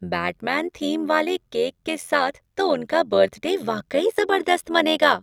Batman theme वाले cake के साथ तो उनका बर्थडे वाकई ज़बरदस्त मनेगा!